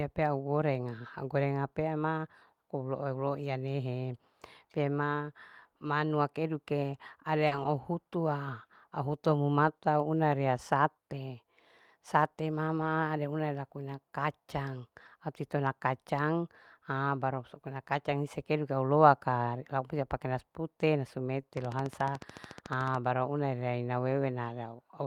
pea au goreng'a au goreng ape au ma loi au loiya nehe pe ma manua keduke ada yang au hutua, au hutua mumata una rea, sate mama au una lakuna kacang au titona kacang ha baru sotona kacang nise kedu baru au loa kang au pi pake nasi pute nasu mete lohansa ha baru au una rea ina wewena rea au